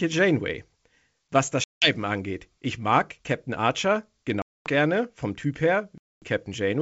Janeway, was das Schreiben angeht. Ich mag Captain Archer genauso gerne vom Typ her Captain Janeway.